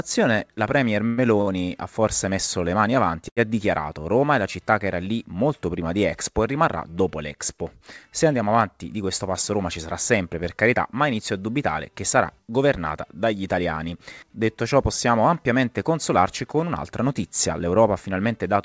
votazione, la Premier Meloni ha forse messo le mani avanti e ha dichiarato dichiarato Roma è la città che era lì molto prima di Expo e rimarrà dopo l'Expo. Se andiamo avanti di questo passo Roma ci sarà sempre per carità, ma inizio a dubitare che sarà governata dagli italiani. Detto ciò possiamo ampiamente consolarci con un'altra notizia. L'Europa ha finalmente dato